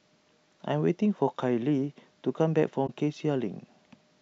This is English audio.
I am waiting for Kyler to come back from Cassia Link